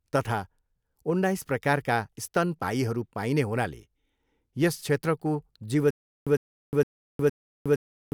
तथा उन्नाइस प्रकारका स्तनपायीहरू पाइने हुनाले यस क्षेत्रको जीवजन्तु